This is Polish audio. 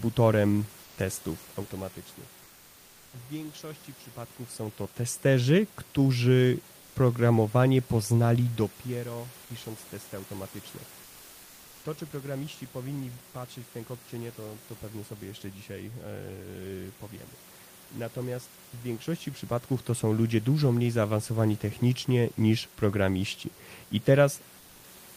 kontrybutorem testów automatycznych? W większości przypadków są to testerzy, którzy programowanie poznali dopiero pisząc testy automatyczne. To, czy programiści powinni patrzeć w ten kod, czy nie, to, to pewnie sobie jeszcze dzisiaj yy, powiemy. Natomiast w większości przypadków to są ludzie dużo mniej zaawansowani technicznie niż programiści. I teraz